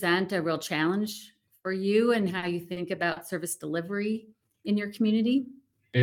present a real challenge for you and how you think about service delivery in your community? It